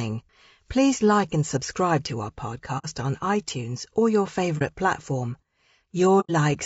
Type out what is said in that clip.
Please like and subscribe to our podcast on iTunes or your favourite platform. Your likes